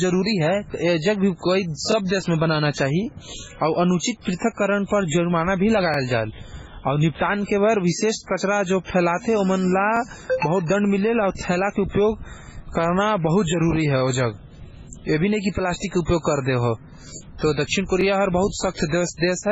होथे अउ नही करे बर जुर्माना